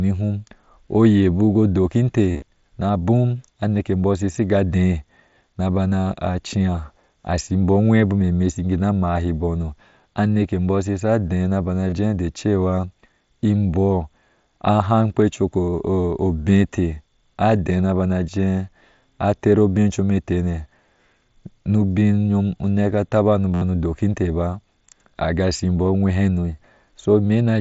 ni ihum oye biko dok inteh na abom anek bɔɔ shika dɛɛ na bana chiaa ashi mbɔɔ aŋwe me ime shi kina maai no, anekebɔɔ shisha dee na ban jɛɛ da cewa imbɔɔ a hankpe coko bee teh na bana jɛɛ atere obee come teh ne nu ubiŋ ŋyom uneke taba no doki inteh ba nga shi bɔɔ agweheno sho ime na